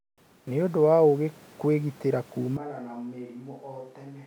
Nĩ ũndũ wa ũũgĩ kwĩgitĩra kuumana na mĩrimũ kũrĩ o tene